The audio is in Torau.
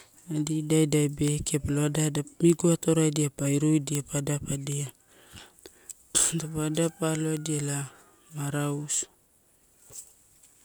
Adi, idai, idai bekiai palo ada adapa, miguatoraidia pa iruidia, pa adapadia. Toupa adapa aloaidia ela ma rausu.